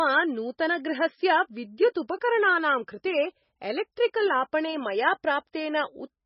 नूतनगृहस्य विद्युदुपकरणानां कृते एलेक्ट्रिकल् आपणे मया प्राप्तेन